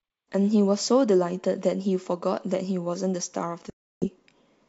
and he was so delighted that he forgot that he wasn't the star of the